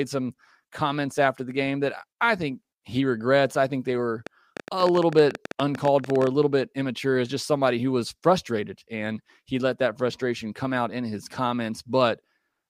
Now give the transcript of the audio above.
some comments after the game that I think he regrets. I think they were a little bit uncalled for, a little bit immature, is just somebody who was frustrated and he let that frustration come out in his comments. But